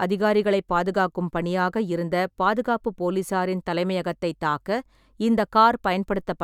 அதிகாரிகளை பாதுகாக்கும் பணியாக இருந்த பாதுகாப்பு போலீசாரின் தலைமையகத்தை தாக்க இந்த கார் பயன்படுத்தப்பட்டதாக